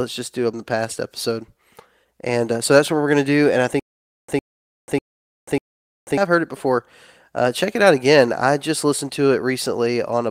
Let's just do a the past episode. And uh, so that's what we're going to do. And I think have heard it before, uh, check it out again. I just listened to it recently on a